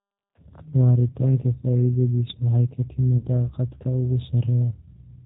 "Waaritaanka faa'iidadaas waxay ka timaadaa khadka ugu sarreeya.